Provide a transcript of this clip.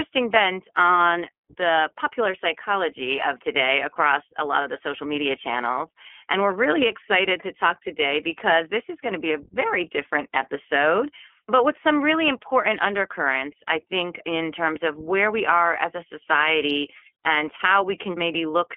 bent on the popular psychology of today across a lot of the social media channels. And we're really excited to talk today because this is going to be a very different episode, but with some really important undercurrents, I think, in terms of where we are as a society and how we can maybe look